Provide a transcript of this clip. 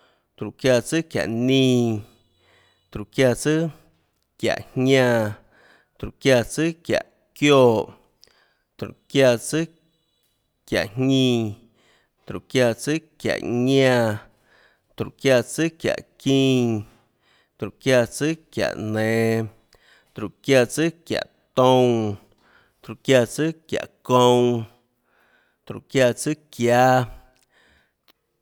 Tróhå çiáã tsùâ çiáhå ñínâ. tróhå çiáã tsùâ çiáhå jñánâ, tróhå çiáã tsùâ çiáhå jñánã, tróhå çiáã tsùâ çiáhå çioè. tróhå çiáã tsùâ çiáhå jñínã. tróhå çiáã tsùâ çiáhå ñánã. tróhå çiáã tsùâ çiáhå çínã. tróhå çiáã tsùâ çiáhå nenå, tróhå çiáã tsùâ çiáhå toúnâ. tróhå çiáã tsùâ çiáhå kounã. tróhå çiáã tsùâ çiáâ.